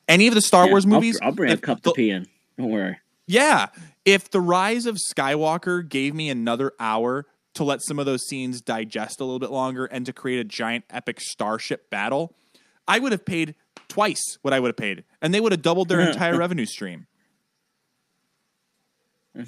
any of the Star yeah, Wars movies, I'll, I'll bring a cup the, to pee in. Don't worry. Yeah, if the Rise of Skywalker gave me another hour to let some of those scenes digest a little bit longer and to create a giant epic starship battle, I would have paid twice what I would have paid, and they would have doubled their entire revenue stream. That's